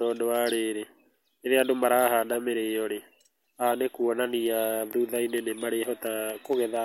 tondũ wa rĩrĩ, rĩrĩa andũ marahanda mĩrĩo rĩ, haha nĩ kuonania thutha-inĩ nĩ marĩhotaga kũgetha